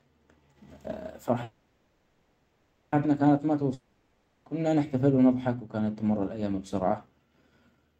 ا- فرحتنا كانت ما توصف كنا نحتفل ونضحك وكانت تمر الايام بسرعه.